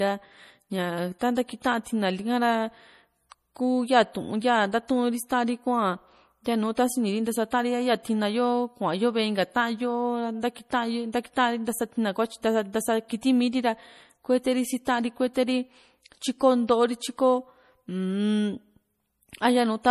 ra ña ta ntakita tina li´ka ra kuu ya Tu'un ya ntaturi sii ta´ri hua yanu ta siniri ntasa taa´ri ra ya tina yo kuayo vee inka ta´an yo ntakita yo ntakita ntasa kiti miri ra kueteri sii ta´ri kueteri ra tyiko ntoo ri tyiko uun a yaa nu